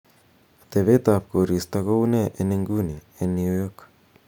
atebtab koristo koune en inguni en new york